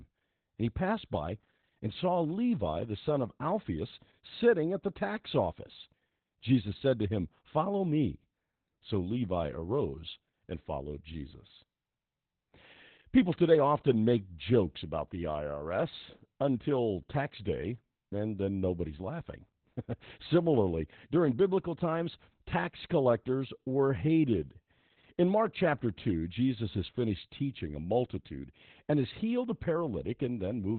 and he passed by and saw Levi, the son of Alphaeus, sitting at the tax office. Jesus said to him, Follow me. So Levi arose and followed Jesus. People today often make jokes about the IRS until tax day, and then nobody's laughing. Similarly, during biblical times, tax collectors were hated. In Mark chapter 2, Jesus has finished teaching a multitude and has healed a paralytic and then moves